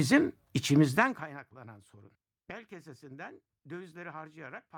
bizim içimizden kaynaklanan sorun. el kesesinden dövizleri harcayarak